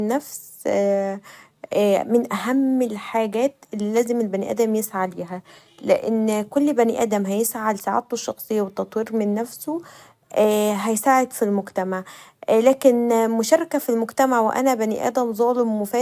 النفس من اهم الحاجات اللي لازم البني ادم يسعي فيها لان كل بني ادم هيسعي لسعادته الشخصيه و تطوير من نفسه هيساعد في المجتمع لكن مشاركه في المجتمع وانا بني ادم ظالم